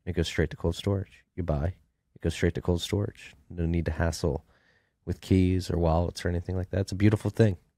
it goes straight to cold storage. You buy, it goes straight to cold storage. No need to hassle with keys or wallets or anything like that. It's a beautiful thing.